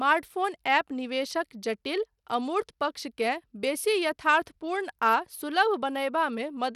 smartphone app निवेशक जटिल, अमूर्त पक्षकेँ बेसी यथार्थपूर्ण आ सुलभ बनयबामे